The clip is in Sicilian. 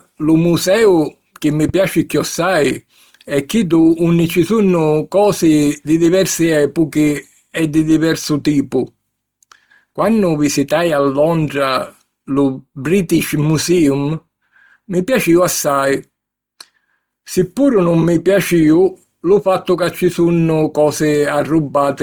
lu musèu chi mi piaci chiossai è chiddu unni ci sunnu cosi di diversi èpuchi e di diversu tipu. Quannu visitai a Londra lu Bitish Museum, mi piacìu assai; si puru nun mi piacìu lu fattu ca ci sunnu cosi arrubbati